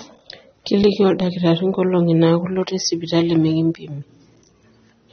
kiliki oldakitarri nkolong'i naaku ilotie sipitali mekimpimi